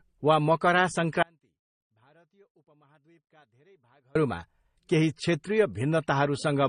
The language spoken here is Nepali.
वा मकरा सङ्क्रान्ति भागहरूमा केही क्षेत्रीय भिन्नताहरूसँग